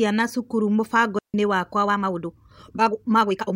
ciana cukuru mũbango-inĩ wakwa wa maũndũ ma gwĩka